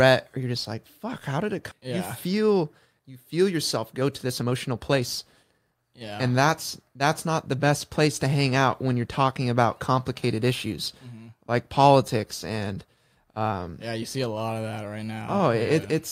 or you're just like, fuck, how did it come Yeah. You feel you feel yourself go to this emotional place. Yeah. And that's that's not the best place to hang out when you're talking about complicated issues mm-hmm. like politics and um, yeah, you see a lot of that right now. Oh, yeah. it, it's